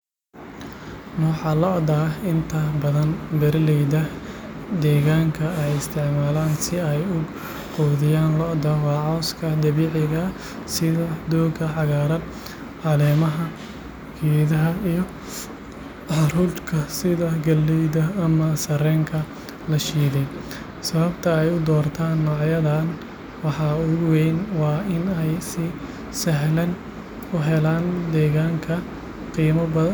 Nooca lo’da ee inta badan beeraleyda deegaanka ay isticmaalaan si ay u quudiyaan lo’da waa cawska dabiiciga ah sida doogga cagaaran, caleemaha geedaha iyo hadhuudhka sida galleyda ama sarreenka la shiiday. Sababta ay u doortaan noocyadan waxaa ugu weyn waa in ay si sahlan u helaan deegaanka,